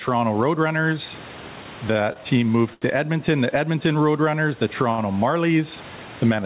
Toronto Roadrunners. That team moved to Edmonton, the Edmonton Roadrunners, the Toronto Marlies, the